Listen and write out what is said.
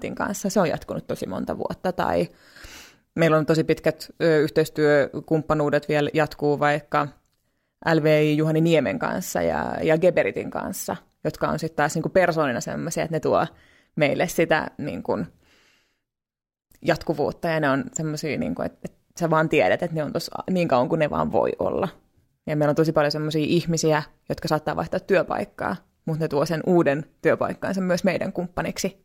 kanssa, se on jatkunut tosi monta vuotta, tai meillä on tosi pitkät yhteistyökumppanuudet vielä jatkuu vaikka LVI Juhani Niemen kanssa ja, ja Geberitin kanssa, jotka on sitten taas niin kuin persoonina sellaisia, että ne tuo meille sitä niin kuin jatkuvuutta, ja ne on semmoisia, niin kuin, että, että sä vaan tiedät, että ne on tuossa niin kauan kuin ne vaan voi olla. Ja meillä on tosi paljon sellaisia ihmisiä, jotka saattaa vaihtaa työpaikkaa, mutta ne tuo sen uuden työpaikkaansa myös meidän kumppaniksi,